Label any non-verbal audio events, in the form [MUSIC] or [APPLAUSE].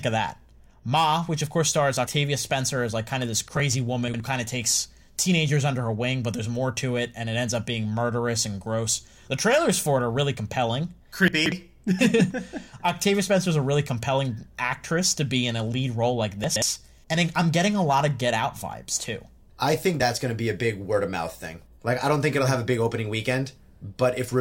of that? Ma, which of course stars Octavia Spencer as like kind of this crazy woman who kind of takes teenagers under her wing, but there's more to it, and it ends up being murderous and gross. The trailers for it are really compelling. Creepy. [LAUGHS] [LAUGHS] Octavia Spencer is a really compelling actress to be in a lead role like this, and I'm getting a lot of Get Out vibes too. I think that's going to be a big word of mouth thing. Like, I don't think it'll have a big opening weekend, but if